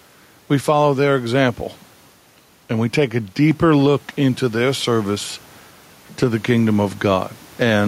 We follow their example and we take a deeper look into their service to the kingdom of God and